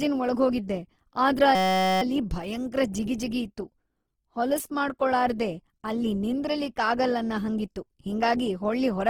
ವಳಗ್ಹೋಗಿದ್ದೆ ಆದ್ರ ಅಲ್ಲಿ ಭಯಂಕ್ರ ಜಿಗಿಜಿಗಿ ಇತ್ತು, ಹೊಲಸ್ಮಾಡ್ಕೊಳಾರ್ದೆ ಅಲ್ಲಿ ನಿಂದ್ರಲಿಕ್‌ ಆಗಲ್ಲನ್ನ ಹಂಗಿತ್ತು ಹಿಂಗಾಗಿ ಹೊಳ್ಳಿ ಹೊರಗ್